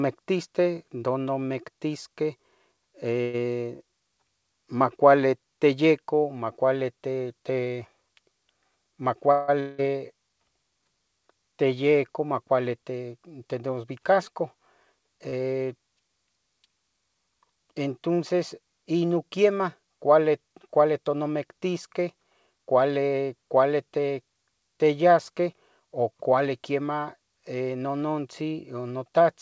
tonomectisqueh tonomectisqueh macuale teyoco macuali teyeco macuali te dosvicascoh entunces inon quemah cuali tomonamictisqueh cuali tiyasqueh o cuali quemah nonontzin o notohtzin